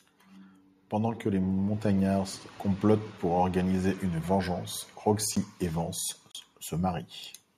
Pendant que les montagnards complotent pour organiser une vengeance, Roxie et Vance se marient.